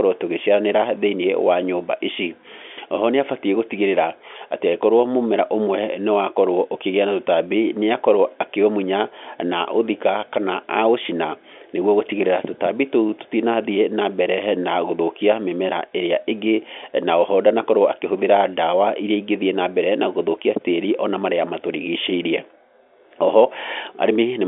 tũgĩciaranĩra thĩiniĩ wa nyũmba ici. Oho nĩ abatiĩ gũtigĩrĩra atĩ angĩkorwo mũmera ũmwe nĩ wakorwo ũkĩgĩa na tũtambi, nĩ akorwo akĩũmunya na aũthika, kana a ũciina nĩguo gũtigĩrĩra tũtambi tũu tũtinathiĩ na mbere na gũthũkia mĩmera ĩrĩa ĩngĩ, na oho ndanakorwo akĩhũthĩra ndawa iria ingĩthiĩ na mbere na gũthũkia tĩĩri, ona marĩa matũrigicĩirie. Oho arĩmi nĩ